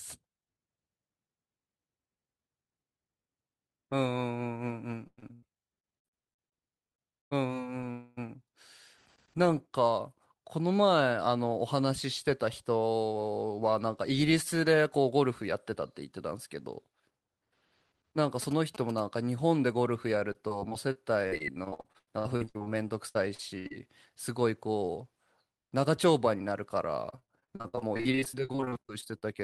す。うんうんうんうんうん。うんうんんうん。なんか、この前、あの、お話ししてた人は、なんかイギリスでこう、ゴルフやってたって言ってたんですけど、なんかその人もなんか日本でゴルフやるともう接待のなんか雰囲気もめんどくさいしすごいこう長丁場になるからなんかもうイギリスでゴルフしてたけ